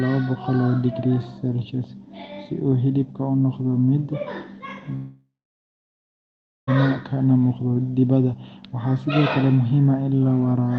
laba boqol herkulka, si uu hilibku u noqdo mid kana muuqdo dibadda. Waxaa sidoo kale muhiim ah in la